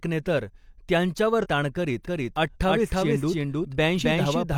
तर त्यांच्यावर ताण करीत अठ्ठावीस चेंडूंत ब्यैंशी धावा